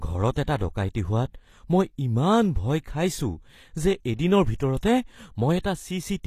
ঘৰত এটা ডকাইতি হোৱাত মই ইমান ভয় খাইছোঁ যে এদিনৰ ভিতৰতে মই এটা চি.চি.টি.ভি.